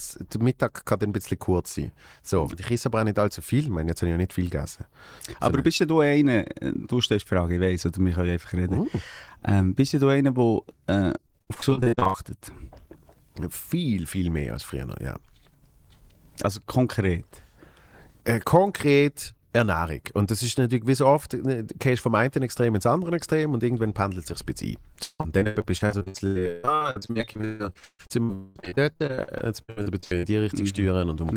der Mittag kann dann ein bisschen kurz sein. So, ich esse aber auch nicht allzu viel. Ich meine, jetzt habe ich ja nicht viel gegessen. Aber so, bist du einer, äh, du stellst die Frage, ich weiss, oder wir können einfach reden. Mm. Ähm, bist du einer, der äh, auf Gesundheit achtet? Viel, viel mehr als früher, ja. Also konkret? Äh, konkret Ernährung. Und das ist natürlich, wie so oft, du ne, gehst vom einen Extrem ins andere Extrem und irgendwann pendelt es sich ein bisschen ein. So, und dann bist du auch so ein bisschen, ah, jetzt merke ich wieder, jetzt sind wir ein bisschen mehr dort, äh, jetzt müssen wir wieder ein bisschen mehr in die Richtung mhm. steuern und mhm.